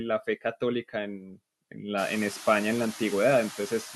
la fe católica en, en la, en España en la antigüedad. Entonces me